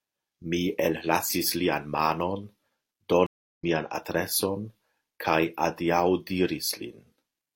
Mi ellasis lian manon, donis mian adreson kaj adiaŭdiris lin.